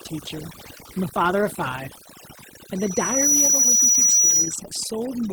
teacher. I'm a father of five. And the Diary of a Wimpy Kid series has sold